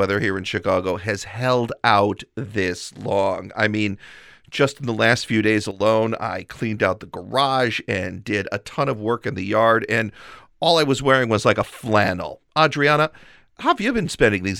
weather here in Chicago has held out this long. I mean, just in the last few days alone, I cleaned out the garage and did a ton of work in the yard, and all I was wearing was like a flannel. Adriana, how have you been spending these